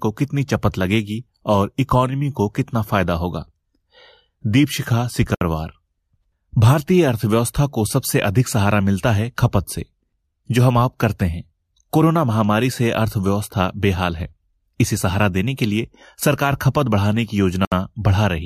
को कितनी चपत लगेगी और इकोनॉमी को कितना फायदा होगा दीपशिखा सिकरवार भारतीय अर्थव्यवस्था को सबसे अधिक सहारा मिलता है खपत से जो हम आप करते हैं कोरोना महामारी से अर्थव्यवस्था बेहाल है इसे सहारा देने के लिए सरकार खपत बढ़ाने की योजना बढ़ा रही